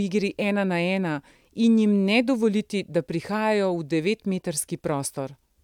igri ena na ena in jim ne dovoliti, da prihajajo v devetmetrski prostor.